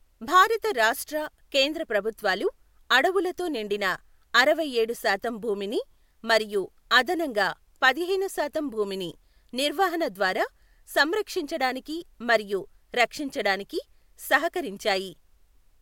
భారత రాష్ట్ర, కేంద్ర ప్రభుత్వాలు అడవులతో నిండిన అరవైఏడు శాతం భూమిని మరియు అదనంగా పదిహేను శాతం భూమిని నిర్వహణ ద్వారా సంరక్షించడానికి మరియు రక్షించడానికి సహకరించాయి.